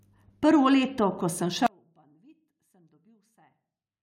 Prvo leto, ko sem šel